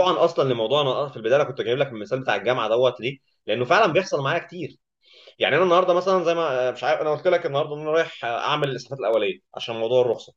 رجوعا اصلا لموضوع انا في البدايه أنا كنت جايب لك المثال بتاع الجامعه دوت ليه؟ لانه فعلا بيحصل معايا كتير يعني انا النهارده مثلا زي ما آه، مش عارف انا قلت لك النهارده ان انا رايح آه، اعمل الاسعافات الاوليه عشان موضوع الرخصه